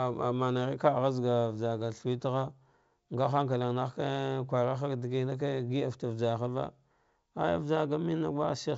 amuner kaagha zaghga vajarga thav tgha nga hankalinagh ke kwaraha disik ke si ahfete vasarhava ajju vajar gamenena we shih